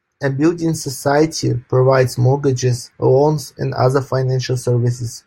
A building society provides mortgages, loans and other financial services